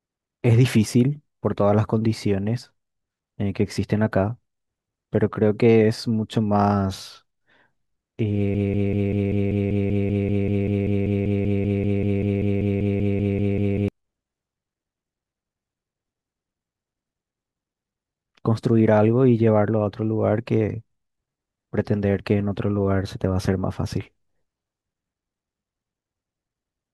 es difícil por todas las condiciones eh, que existen acá, pero creo que es mucho más eh, Construir algo y llevarlo a otro lugar que pretender que en otro lugar se te va a hacer más fácil.